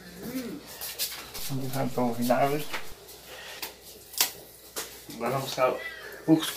plantou vinagre. Agora vamos buscar os